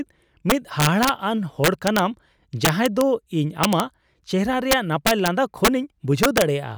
ᱢᱤᱫ ᱦᱟᱦᱟᱲᱟᱜᱼᱟᱱ ᱦᱚᱲ ᱠᱟᱱᱟᱢ ᱡᱟᱦᱟᱫᱚ ᱤᱧ ᱟᱢᱟᱜ ᱪᱮᱦᱨᱟ ᱨᱮᱭᱟᱜ ᱱᱟᱯᱟᱭ ᱞᱟᱸᱫᱟ ᱠᱷᱚᱱᱤᱧ ᱵᱩᱡᱷᱟᱹᱣ ᱫᱟᱲᱮᱭᱟᱜᱼᱟ